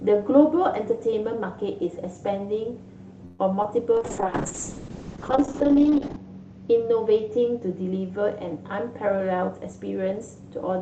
the global entertainment market is expanding on multiple fronts constantly innovating to deliver an unparalleled experience to